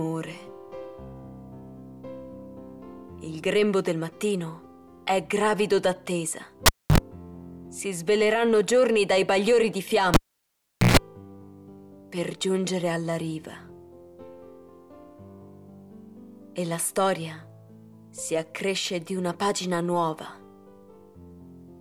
dell'amore. Il grembo del mattino è gravido d'attesa si sveleranno giorni dai bagliori di fiamma per giungere alla riva. E la storia si accresce di una pagina nuova,